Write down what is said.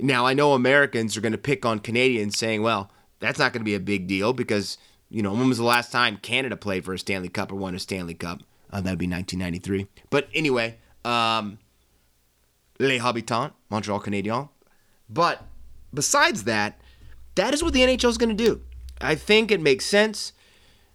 now, I know Americans are going to pick on Canadians saying, well, that's not going to be a big deal because, you know, when was the last time Canada played for a Stanley Cup or won a Stanley Cup? Uh, that would be 1993. But anyway, um, Les Habitants, Montreal Canadiens. But besides that, that is what the NHL is going to do. I think it makes sense.